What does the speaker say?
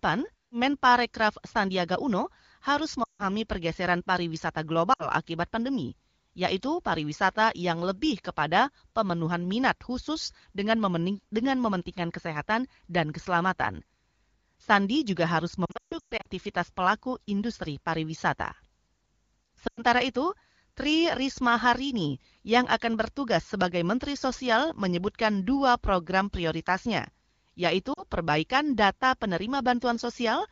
depan, Menparekraf Sandiaga Uno harus memahami pergeseran pariwisata global akibat pandemi, yaitu pariwisata yang lebih kepada pemenuhan minat khusus dengan, memening, dengan mementingkan kesehatan dan keselamatan. Sandi juga harus memacu kreativitas pelaku industri pariwisata. Sementara itu, Tri Risma Harini yang akan bertugas sebagai Menteri Sosial menyebutkan dua program prioritasnya, yaitu perbaikan data penerima bantuan sosial